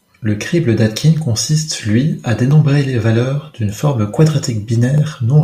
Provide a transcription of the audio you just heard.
Le crible d'Atkin consiste lui à dénombrer les valeurs d'une forme quadratique binaire